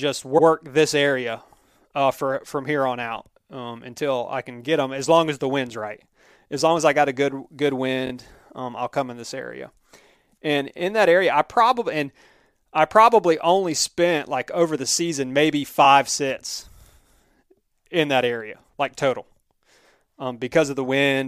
just work this area uh, for from here on out um, until I can get them. As long as the wind's right, as long as I got a good good wind, um, I'll come in this area. And in that area, I probably and I probably only spent like over the season maybe five sits in that area, like total, um, because of the wind